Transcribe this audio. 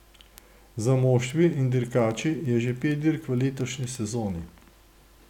Za moštvi in dirkači je že pet dirk v letošnji sezoni.